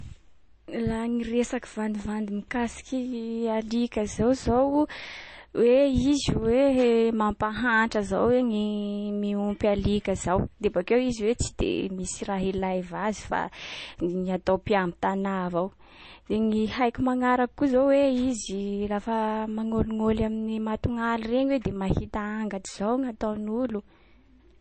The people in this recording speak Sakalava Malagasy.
Laha gny resaky vandivandy mikasiky alika zao zao, hoe izy hoe he mampahantra zao hoe gny miompy alika zao. De bakeo izy hoe tsy de misy raha ilaiva azy fa n- ny atao mpiamby tanà avao. De gny haiko magnaraky koa zao hoe izy lafa magnôlignôly amin’ny matognaly regny hoe de mahita angatry zao nataon’olo.